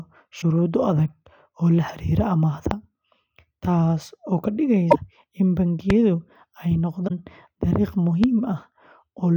shuruudo adag oo la xiriira amaahda; taas oo ka dhigaysa in bangiyadu ay noqdaan dariiq muhiim ah.